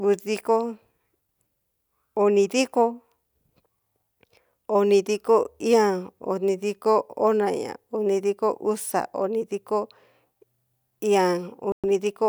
udiko, onidiko, onidiko íín'an, onidiko onaña, onidiko uxa, onidiko íín'an, onidiko